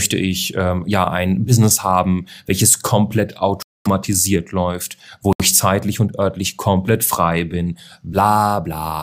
möchte ich ähm, ja ein Business haben, welches komplett automatisiert läuft, wo ich zeitlich und örtlich komplett frei bin, bla bla